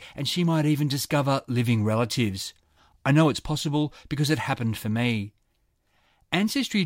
and she might even discover living relatives. I know it's possible because it happened for me. Ancestry